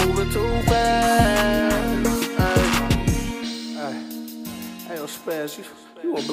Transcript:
ass. You, you won't